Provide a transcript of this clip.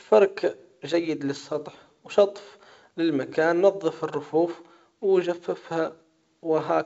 فرك جيد للسطح وشطف للمكان نظف الرفوف وجففها وهكذا